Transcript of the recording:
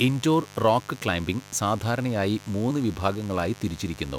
Indoor rock climbing സാധാരണയായി മൂന്ന് വിഭാഗങ്ങളായി തിരിച്ചിരിക്കുന്നു.